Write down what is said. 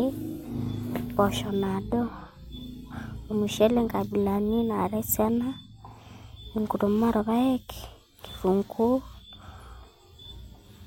mpoosho naado, olmushele nkabilaritin naara esiana, enkurma olpaek, kitunguu